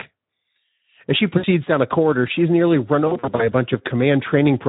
As she proceeds down a corridor, she is nearly run over by a bunch of command training